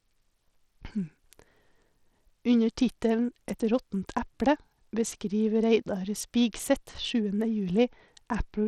Under tittelen "Et råttent eple" beskriver Reidar Spigseth 7. juli Apples